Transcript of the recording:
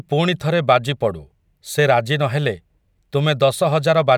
ପୁଣି ଥରେ ବାଜି ପଡୁ, ସେ ରାଜି ନହେଲେ, ତୁମେ ଦଶ ହଜାର